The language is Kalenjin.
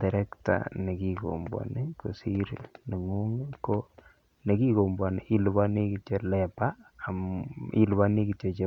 terekta nekikobwon kosir nenguny ko nekikobwoni iliponii kityok labour amun iliponii kityok